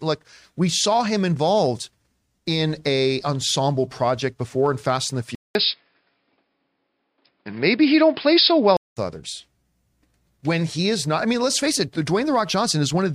like, we saw him involved in a ensemble project before in Fast and the Furious. And maybe he don't play so well with others when he is not. I mean, let's face it, Dwayne The Rock Johnson is one of